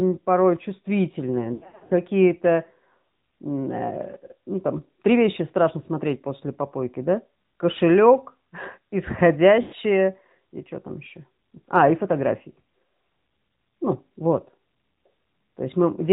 порой чувствительные, да, какие-то э, ну, там, три вещи страшно смотреть после попойки, да? Кошелек, исходящие и что там еще? А, и фотографии. Ну, вот. То есть мы